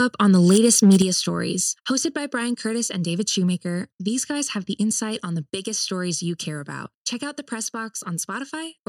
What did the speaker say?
up on the latest media stories. Hosted by Brian Curtis and David Shoemaker, these guys have the insight on the biggest stories you care about. Check out the Press Box on Spotify or